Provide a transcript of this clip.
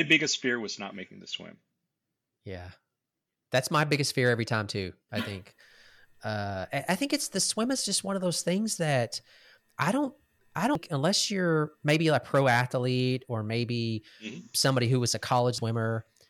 biggest fear was not making the swim. Yeah. That's my biggest fear every time too. I think. uh, I think it's the swim is just one of those things that I don't. I don't think unless you're maybe a pro athlete or maybe mm-hmm. somebody who was a college swimmer,